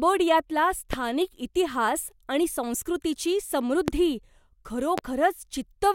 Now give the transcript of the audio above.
कंबोडियातला स्थानिक इतिहास आणि संस्कृतीची समृद्धी खरोखरच चित्तवेधक